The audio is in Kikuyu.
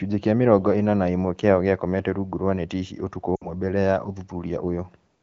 Gĩcunjĩ kĩa mĩrongo ĩna na ĩmwe kĩao gĩakomete rungu rwa neti ici ũtukũ mbele ya ũthuthuria ũyũ